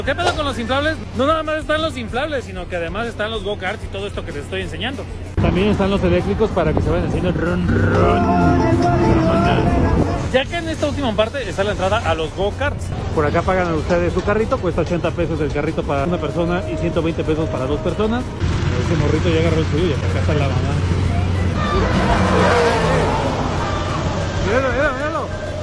¿qué pedo con los inflables? No nada más están los inflables, sino que además están los go-karts y todo esto que les estoy enseñando. También están los eléctricos para que se vayan haciendo run run. Ya que en esta última parte está la entrada a los go-karts. Por acá pagan a ustedes su carrito, cuesta 80 pesos el carrito para una persona y 120 pesos para dos personas. Ese morrito ya agarró el suyo y acá está la mamá. Míralo, míralo, míralo.